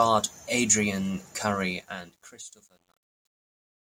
starred Adrianne Curry and Christopher Knight.